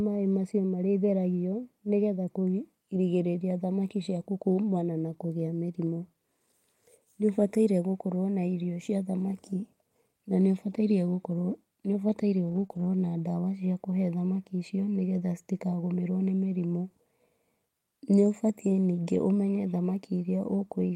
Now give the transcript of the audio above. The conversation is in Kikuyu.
macio marĩtheragio nĩgetha kũrigĩrĩria thamaki ciaku kumana na kũgĩa mĩrimũ. Nĩ ũbatairwo gũkorwo na irio cia thamaki na nĩ ũbatairwo gũkorwo, nĩ ũbatairwo gũkorwo na ndawa cia kũhe thamaki icio nĩgetha citikagũmĩrwo nĩ mĩrimũ. Nĩ ũbatiĩ ningĩ ũmenye thamaki iria ũkũiga